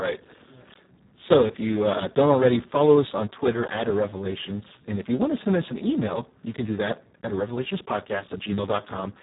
right. So if you uh, don't already, follow us on Twitter at Irrevelations. And if you want to send us an email, you can do that at irrevelationspodcast at gmail.com.